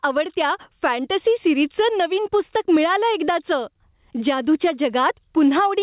आवडत्या फॅन्टसी सिरीजचं नवीन पुस्तक मिळालं एकदाचं. जादूच्या जगात पुन्हा उडी